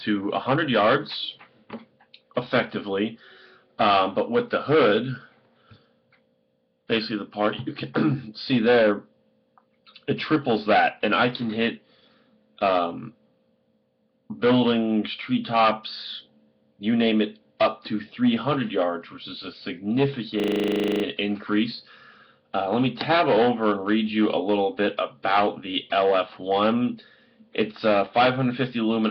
to 100 yards effectively, um, but with the hood, basically the part you can see there, it triples that, and I can hit um, buildings, treetops, you name it, up to 300 yards, which is a significant increase. Uh, let me tab over and read you a little bit about the LF1. It's a uh, 550 lumen